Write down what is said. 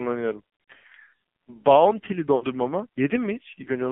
heyecanlanıyorum. Bounty'li dondurma mı? Yedin mi hiç? İlk önce onu